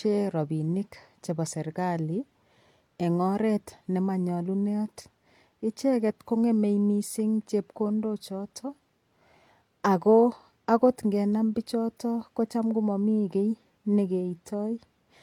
ropinik chebo serikali eng' oret nemanyolunot icheget kong'emei mising' chepkondok choto ako akot ngenam bichoto kocham komamii kii nekeitoi